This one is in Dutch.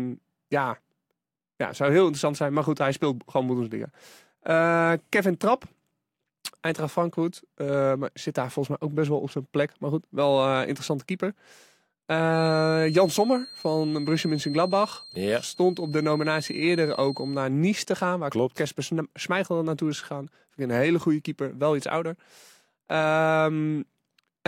ja. ja, zou heel interessant zijn. Maar goed, hij speelt gewoon Bundesliga. Kevin Trap. Eintracht Frankfurt. maar zit daar volgens mij ook best wel op zijn plek. Maar goed, wel interessante keeper. Eh, Jan Sommer van Borussia Mönchengladbach yeah. stond op de nominatie eerder ook om naar Nice te gaan, waar Klopt. Kasper Schmeichel naartoe is gegaan. Vind ik een hele goede keeper, wel iets ouder. Um, en